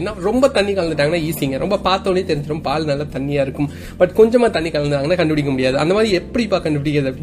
ரொம்ப தண்ணி கலந்துட்டாங்கன்னா ஈஸிங்க ரொம்ப பார்த்தோன்னே தெரிஞ்சிடும் பால் நல்லா தண்ணியாக இருக்கும் பட் கொஞ்சமாக தண்ணி கலந்தாங்கன்னா கண்டுபிடிக்க முடியாது அந்த மாதிரி எப்படிப்பா கண்டுபிடிக்கிறது அப்படின்னு